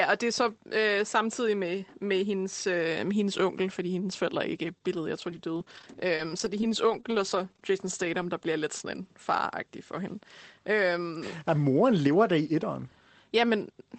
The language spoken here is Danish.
ja, og det er så øh, samtidig med, med hendes, øh, hendes onkel, fordi hendes forældre ikke billedet, jeg tror, de døde. Øh, så det er hendes onkel, og så Jason Statham, der bliver lidt sådan en faragtig for hende. Øh, er moren lever der i etteren? Ja, men...